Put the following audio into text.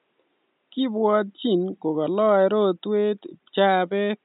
Kibwotching kokalae rotwet, pchabet